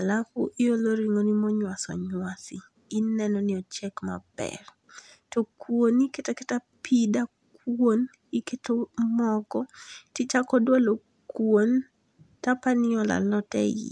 alafu iolo ringo'ni monywas onyasi ineni ni ochiek maber, to kuon iketo aketa pi dakuon iketo mogo tichako dwalo kuon to apani iolo alot e